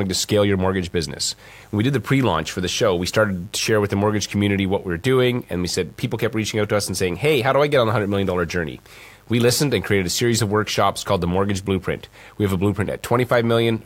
to scale your mortgage business. When we did the pre launch for the show, we started to share with the mortgage community what we were doing. And we said, people kept reaching out to us and saying, hey, how do I get on the $100 million journey? We listened and created a series of workshops called the Mortgage Blueprint. We have a blueprint at 25 million,